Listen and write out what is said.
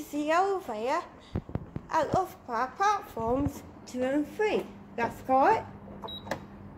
is the elevator at Love Park platforms 2 and 3. That's us go